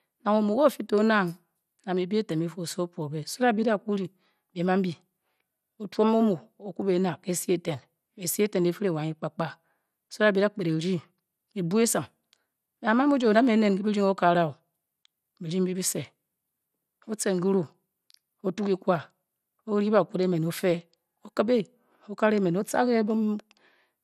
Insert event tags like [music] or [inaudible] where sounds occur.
na omu ga otpewo neng [hesitation] amagi obang me ndi ba ding okakara oho otem garu okbi nkala men ota